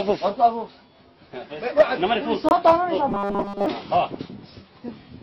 afuf soo daadanaysaa maalin walba goor